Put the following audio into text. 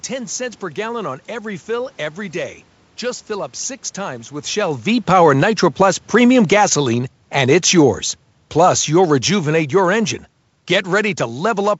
10 cents per gallon on every fill every day. Just fill up six times with Shell V Power Nitro Plus Premium Gasoline, and it's yours. Plus, you'll rejuvenate your engine. Get ready to level up